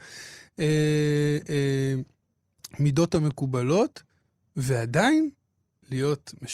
המידות המקובלות, ועדיין להיות